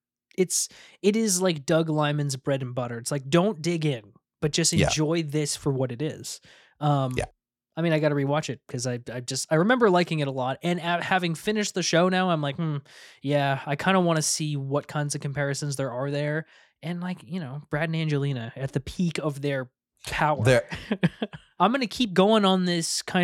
it's it is like Doug Liman's bread and butter. It's like don't dig in, but just enjoy yeah. this for what it is. Um, yeah. I mean, I got to rewatch it because I, I just I remember liking it a lot. And having finished the show now, I'm like, hmm, yeah, I kind of want to see what kinds of comparisons there are there. And like, you know, Brad and Angelina at the peak of their power. There. I'm gonna keep going on this kind